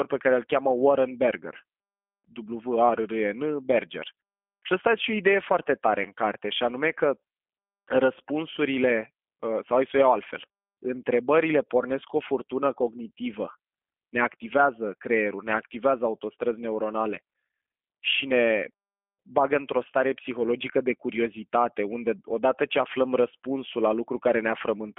pe care îl cheamă Warren Berger. W-A-R-R-N Berger. Și asta e și o idee foarte tare în carte, și anume că răspunsurile, uh, sau hai să o iau altfel, întrebările pornesc o furtună cognitivă ne activează creierul, ne activează autostrăzi neuronale și ne bagă într-o stare psihologică de curiozitate, unde odată ce aflăm răspunsul la lucru care ne-a frământat,